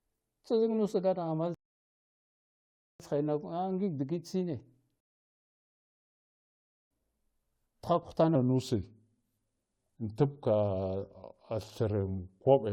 tsa nus gataha ma tsa ngig digit tsine tha hutana nuse an tabka thre koɓa